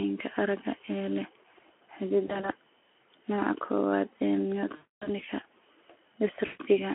aragga ee la xidhiidha nooca kowaad ee myotonika dystrophiga?